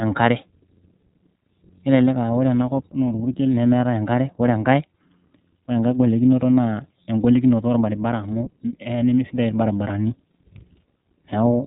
enkare kelelek aa ore enakop naa orpurkel nemeetay enkare ore enkay, ore enkay golikinoto naa engolikinoto orbaribara amu eya nemesidai irbaribarani neeku